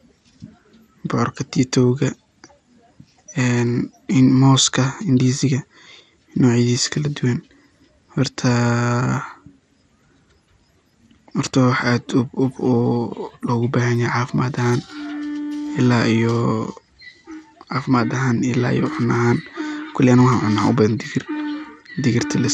bocor katiduda, moska ama ndiziga nocaydisa kaladuwan , een midhaha laga helo geedka papaya, waxaana sidoo kale loo yaqaanaa khudarta papaya ee aan weli bislaan. Waxaa si gaar